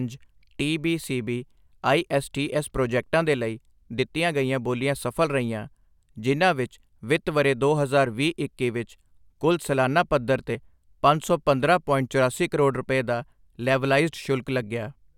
ਪੰਜ T B C B I S T S ਪ੍ਰੋਜੈਕਟਾਂ ਦੇ ਲਈ ਦਿੱਤੀਆਂ ਗਈਆਂ ਬੋਲੀਆਂ ਸਫ਼ਲ ਰਹੀਆਂ, ਜਿਨ੍ਹਾਂ ਵਿੱਚ ਵਿੱਤ ਵਰ੍ਹੇ ਦੋ ਹਜ਼ਾਰ ਵੀਹ ਇੱਕੀ ਵਿੱਚ ਕੁੱਲ ਸਲਾਨਾ ਪੱਧਰ ਤੇ ਪੰਜ ਸੌ ਪੰਦਰਾਂ ਪੋਇੰਟ ਚੁਰਾਸੀ ਕਰੋੜ ਰੁਪਏ ਦਾ ਲੇਵਲਾਈਜਡ ਸ਼ੁਲਕ ਲੱਗਿਆ।